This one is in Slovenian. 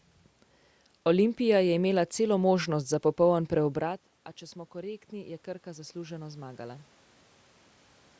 Olimpija je imela celo možnost za popoln preobrat, a če smo korektni, je Krka zasluženo zmagala.